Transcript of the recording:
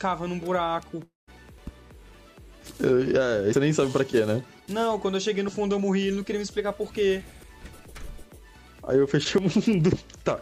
cavando um buraco. É, você nem sabe pra quê, né? Não, quando eu cheguei no fundo eu morri, ele não queria me explicar por quê. Aí eu fechei o mundo. Tá,